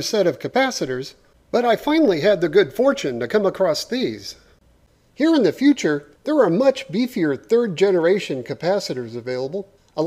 set of capacitors, but I finally had the good fortune to come across these. Here in the future, there are much beefier third generation capacitors available,